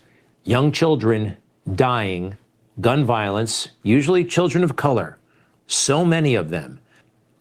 Young children dying, gun violence, usually children of color, so many of them.